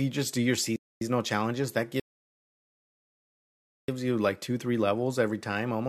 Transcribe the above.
you just do your seasonal challenges, that gives you like two, three levels every time